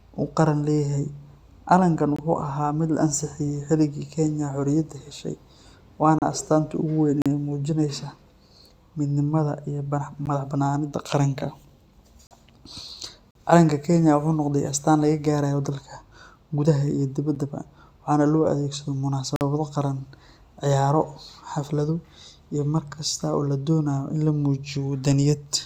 qaran leeyahay. Calankan wuxuu ahaa mid la ansixiyey xilligii Kenya xorriyadda heshay, waana astaanta ugu weyn ee muujinaysa midnimada iyo madax-bannaanida qaranka. Calanka Kenya wuxuu noqday astaan laga garanayo dalka, gudaha iyo dibaddaba, waxaana loo adeegsadaa munaasabado qaran, ciyaaro, xaflado iyo mar kasta oo la doonayo in la muujiyo wadaniyad.